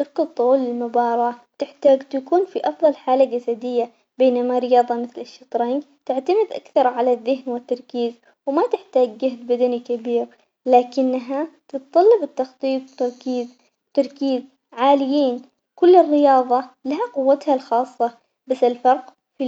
تركض طول المباراة تحتاج تكون في أفضل حالة جسدية، بينما رياضة مثل الشطرنج تعتمد أكثر على الذهن والتركيز وما تحتاج جهد بدني كبير لكنها تتطلب التخطيط وتركي- تركيز عاليين كل الرياضة لها قوتها الخاصة بس الفرق في